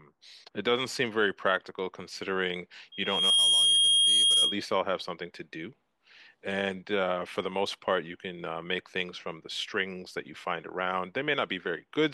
it doesn't seem very practical considering you don't know how long you're going to be, but at least I'll have something to do. And uh, for the most part, you can uh, make things from the strings that you find around. They may not be very good